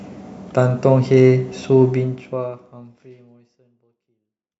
Tan Tong Hye Soo Bin Chua Humphrey Morrison Burkill